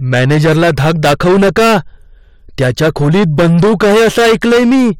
मॅनेजरला धाक दाखवू नका. त्याच्या खोलीत बंदूक आहे असं ऐकलंय मी.